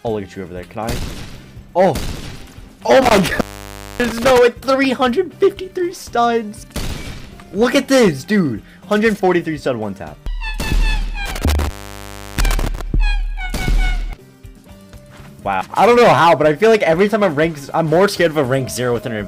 Oh, look at you over there. Can I? Oh. Oh way. 353 studs. Look at this, dude. 143 stud one tap. Wow. I don't know how, but I feel like every time i rank, I'm more scared of a rank 0 with an